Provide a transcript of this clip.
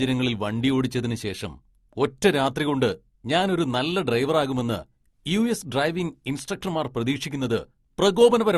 സാഹചര്യങ്ങളിൽ വണ്ടിയോടിച്ചതിന് ശേഷം ഒറ്റരാത്രികൊണ്ട് ഞാൻ ഒരു നല്ല ഡ്രൈവറാകുമെന്ന് യു.എസ് ഡ്രൈവിംഗ് ഇൻസ്ട്രക്ടർമാർ പ്രതീക്ഷിക്കുന്നത് പ്രകോപനപരമാണ്.